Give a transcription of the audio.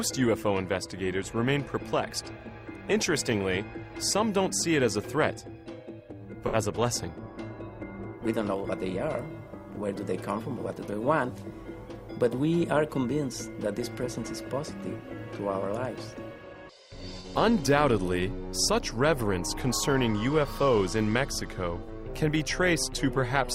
UFO investigators remain perplexed. Interestingly, some don't see it as a threat, but as a blessing. We don't know what they are, where do they come from, what do they want, but we are convinced that this presence is positive to our lives. Undoubtedly, such reverence concerning UFOs in Mexico can be traced to perhaps